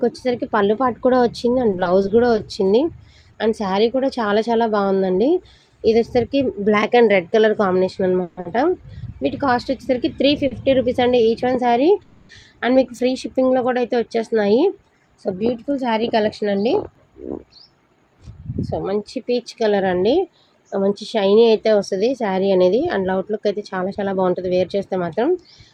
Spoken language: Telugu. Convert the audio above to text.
వచ్చేసరికి పళ్ళు పాటు కూడా వచ్చింది అండ్ బ్లౌజ్ కూడా వచ్చింది అండ్ శారీ కూడా చాలా చాలా బాగుందండి ఇది వచ్చేసరికి black and red colour combination అనమాట వీటి కాస్ట్ వచ్చేసరికి త్రీ ఫిఫ్టీ రూపీస్ అండి ఈచ్ వన్ శారీ అండ్ మీకు ఫ్రీ షిప్పింగ్లో కూడా అయితే వచ్చేస్తున్నాయి సో బ్యూటిఫుల్ శారీ కలెక్షన్ అండి సో మంచి పీచ్ కలర్ అండి మంచి షైనీ అయితే వస్తుంది శారీ అనేది అండ్ అవుట్ లుక్ అయితే చాలా చాలా బాగుంటుంది వేర్ చేస్తే మాత్రం